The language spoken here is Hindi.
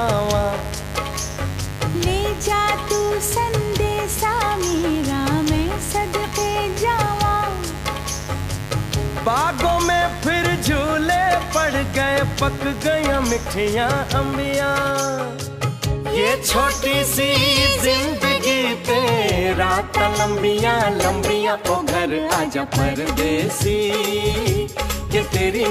पावा ले जा तू संदेशा मेरा मैं सदके जावा बागों में फिर झूले पड़ गए पक गया मिठिया अम्बिया ये छोटी सी जिंदगी पे रात लंबिया लंबिया ओ घर आजा परदेसी के तेरी